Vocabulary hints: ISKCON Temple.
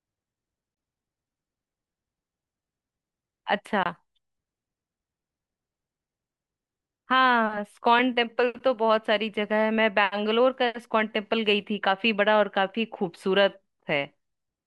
अच्छा हाँ स्कॉन टेम्पल तो बहुत सारी जगह है मैं बैंगलोर का स्कॉन टेम्पल गई थी काफी बड़ा और काफी खूबसूरत है